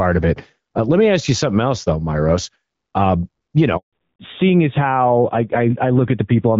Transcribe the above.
part of it. Uh, let me ask you something else though, Myros. Uh, you know, seeing as how I, I I look at the people on